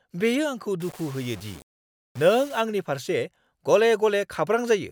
बेयो आंखौ दुखु होयो दि नों आंनि फारसे गले-गले खाब्रां जायो।